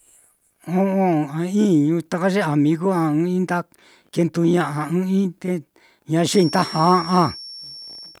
O'on a iñu taka ye amigu á ɨ́ɨ́n ɨ́ɨ́n-i nda kenduña'a ɨ́ɨ́n ɨ́ɨ́n-i te ñayoi nda ja'a.